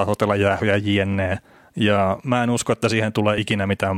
tasotella jäähyjä jne. Ja mä en usko, että siihen tulee ikinä mitään